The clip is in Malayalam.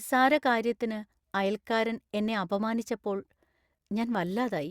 നിസ്സാരകാര്യത്തിന് അയൽക്കാരൻ എന്നെ അപമാനിച്ചപ്പോൾ ഞാന്‍ വല്ലാതായി.